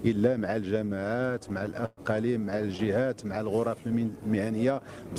الا مع الجماعات مع الاقاليم مع الجهات مع الغرف المهنيه